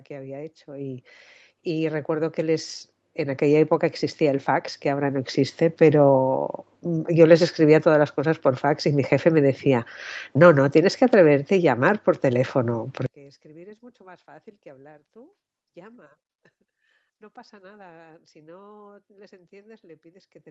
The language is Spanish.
que había hecho y, y recuerdo que les, en aquella época existía el fax, que ahora no existe, pero mm, yo les escribía todas las cosas por fax y mi jefe me decía, no, no, tienes que atreverte y llamar por teléfono, porque escribir es mucho más fácil que hablar tú. Llama, no pasa nada, si no les entiendes, le pides que te lo